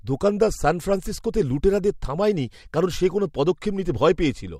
দোকানদার সান ফ্রান্সিসকোতে লুটেরাদের থামায়নি কারণ সে কোনও পদক্ষেপ নিতে ভয় পেয়েছিল।